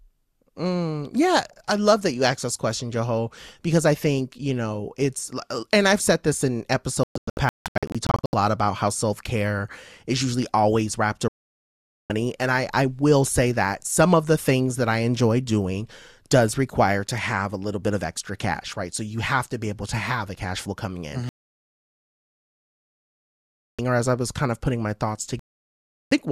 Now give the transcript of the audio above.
Mm, yeah, I love that you asked this question, Joho, because I think, you know, it's, uh, and I've said this in episodes in the past, right? We talk a lot about how self care is usually always wrapped money. And I, I will say that some of the things that I enjoy doing does require to have a little bit of extra cash, right? So you have to be able to have a cash flow coming in. Mm-hmm. or as I was kind of putting my thoughts together, think